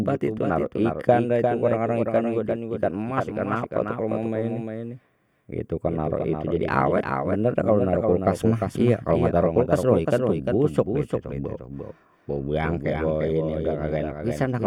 butuh banget itu, naruh ikan dah itu kadang kadang juga ikan emas ikan apa ama ini ni gitu kan, naruh itu jadi awet bener kan kalau naruh kulkas mah iya kalau nggak taruh kulkas ikan tuh busuk dah itu tu bau bangke bau ini dah kagak enak